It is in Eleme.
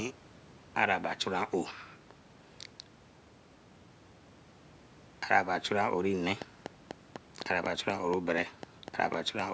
araba chu aowe, araba chu aowe nne, araba chu aowe obere, araba chu